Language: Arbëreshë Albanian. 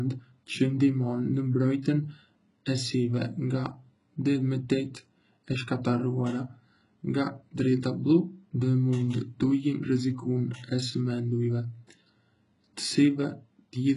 që ndihmojnë në mbrojtjen e syve nga dëmtimet e shkaktuara nga drita blu dhe mund të ulin rrezikun e sëmundjeve të syve të